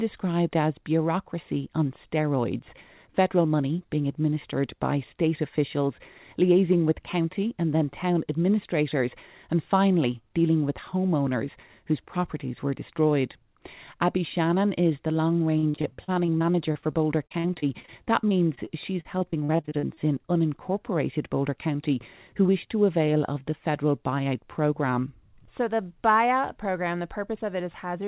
described as bureaucracy on steroids, federal money being administered by state officials, liaising with county and then town administrators, and finally dealing with homeowners whose properties were destroyed. Abby Shannon is the long range planning manager for Boulder County. That means she's helping residents in unincorporated Boulder County who wish to avail of the federal buyout programme. So the buyout program, the purpose of it is hazard